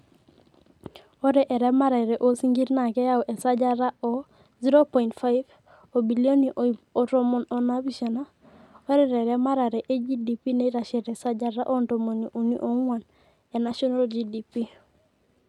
ore eramatare oosinkir naa keyau esajata e 0.5(obilioni iip o tomon o naapishana) ore te ramatare e GDP naitashe tesajata oo ntomoni uni oong'uan e national GDP